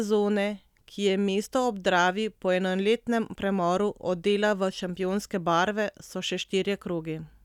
sezone, ki je mesto ob Dravi po enoletnem premoru odela v šampionske barve, so še štirje krogi.